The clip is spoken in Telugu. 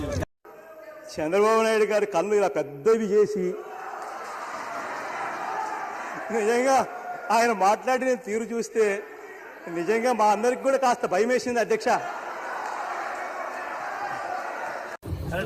చంద్రబాబు నాయుడు గారి కళ్ళు ఇలా పెద్దవి చేసి నిజంగా ఆయన మాట్లాడిన తీరు చూస్తే నిజంగా మా అందరికి కూడా కాస్త భయం వేసింది అధ్యక్ష